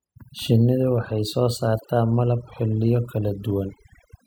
Shinnidu waxay soo saartaa malab xilliyo kala duwan.